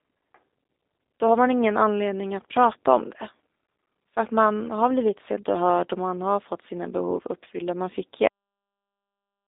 då har man ingen anledning att prata om det. För att man har blivit sedd och hörd och man har fått sina behov uppfyllda, man fick